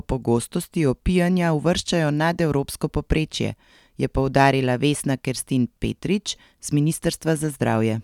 pogostosti opijanja uvrščajo nad evropsko povprečje, je poudarila Vesna Kerstin Petrič z ministrstva za zdravje.